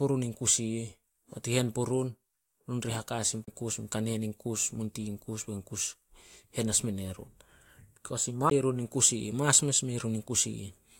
purun in kus i ih. Poat i hen purun, run di haka as kus, mun kanihen in kus, mun tea in kus bein kus hen as mene run. Mas mei run in kus i ih, mas mes mei run in kus ih.